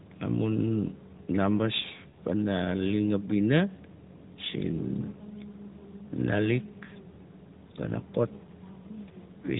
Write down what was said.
nambas pana a ling a bina, sin nalik. gana kot